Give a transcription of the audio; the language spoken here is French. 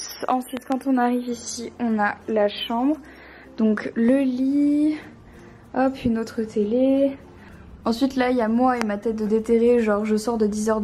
Ensuite, quand on arrive ici, on a la chambre. Donc le lit, hop, une autre télé. Ensuite là, il y a moi et ma tête de déterré, genre je sors de 10 heures de